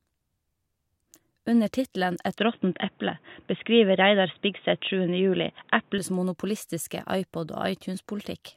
Under tittelen "Et råttent eple" beskriver Reidar Spigseth 7. juli Apples monopolistiske iPod- og iTunes-politikk.